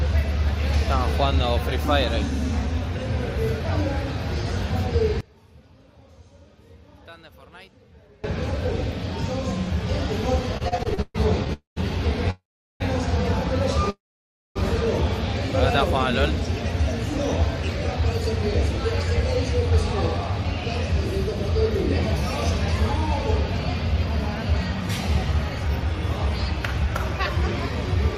fajraj. Danne Fortnite.